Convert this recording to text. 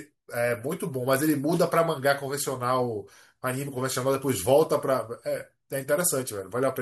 é muito bom, mas ele muda para mangá convencional, anime convencional, depois volta para. É, é interessante, velho. Vale a pena